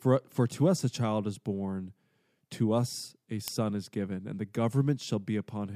for for to us a child is born, to us a son is given, and the government shall be upon his